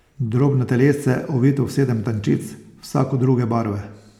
Drobno telesce, ovito v sedem tančic, vsako druge barve.